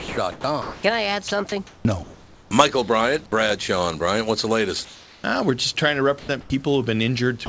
walser.com. Can I add something? No. Michael Bryant, Bradshaw and Bryant, what's the latest? Uh, we're just trying to represent people who've been injured through